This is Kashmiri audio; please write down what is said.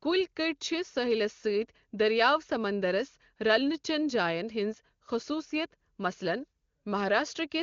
کُلۍ کٔٹۍ چھِ ساحلس سۭتۍ دریاو سمندرس رلنہ چن جاین ہِنٛز خصوٗصِیت، مثلاً مہراشٹرا کِس